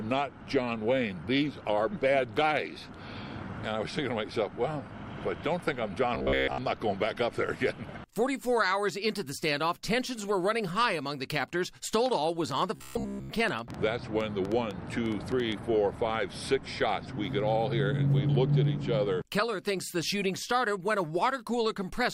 not John Wayne. These are bad guys. And I was thinking to myself, well, but don't think I'm John Wayne, I'm not going back up there again. 44 hours into the standoff, tensions were running high among the captors. Stoldal was on the phone with McKenna. That's when the one, two, three, four, five, six shots we could all hear, and we looked at each other. Keller thinks the shooting started when a water cooler compressor